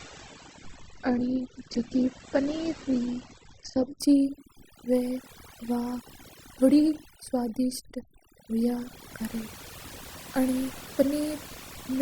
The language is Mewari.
और पनीर री सब्जी बे बोथ अच्ची बन